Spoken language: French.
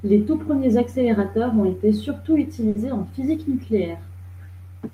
Les tout premiers accélérateurs ont été surtout utilisés en physique nucléaire.